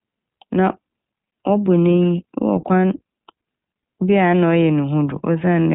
na ɔ - ɔbɔ n'enyi wɔ kwan bi a na ɔyɛ ne hu do osiandɛ